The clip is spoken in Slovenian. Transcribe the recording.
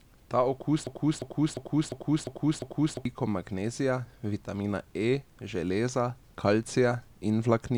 Ta okusni veliko magnezija, vitamina E, železa, kalcija in vlaknin.